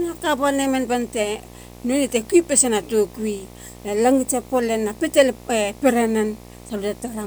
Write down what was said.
te kui pesena tokui. a langitse polenen. a pitale pirenen. salte taram